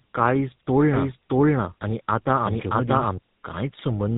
काळीज तोडलां, आनी आतां आमचें मदीं कांयच संबंद